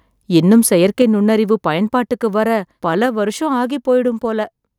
இன்னும் செயற்கை நுண்ணறிவு பயன்பாட்டுக்கு வர பல வருஷம் ஆகி போயிடும் போல